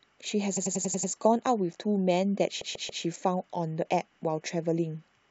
she has gone out with two men that she found on the app while travelling